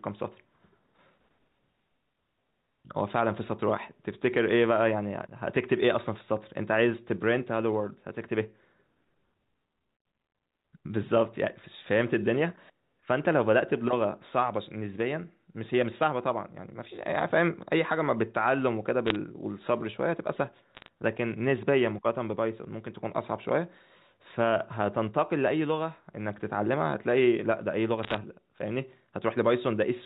كام سطر هو فعلا في سطر واحد تفتكر ايه بقى يعني هتكتب ايه اصلا في السطر انت عايز تبرنت هالو وورلد هتكتب ايه بالظبط يعني فهمت الدنيا فانت لو بدأت بلغة صعبة نسبيا مش هي مش صعبة طبعا يعني ما فيش يعني فاهم اي حاجة ما بالتعلم وكده بال... والصبر شوية هتبقى سهل لكن نسبيا مقارنة ببايثون ممكن تكون اصعب شوية فهتنتقل لأي لغة إنك تتعلمها هتلاقي لأ ده أي لغة سهلة فاهمني هتروح لبايثون ده إيه